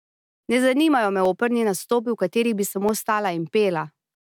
Ne zanimajo me operni nastopi, v katerih bi samo stala in pela.